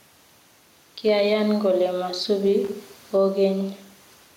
Kyayan kole masubi kogeny